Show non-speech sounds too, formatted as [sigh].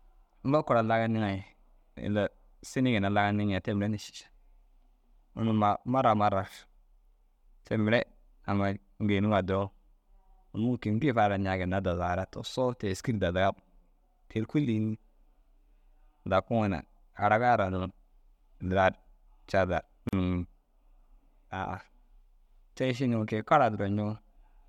lokor lagindiŋa ye ille sinii ginna lagindinii ñiŋa te mire na šiša. Unnu ma marra marra ru te mire amma gênuu- a duro mûŋkin gii fara ru ñaa ginna dazagara tugusoo te êski ru dazaga. [hesitation] Te ru kûlli înni? Dakuŋo na araga ara unnu ndiraar Cadaa ru nûŋii. ̧A- a, te ši nuŋoo ke- i kara u duro ñoo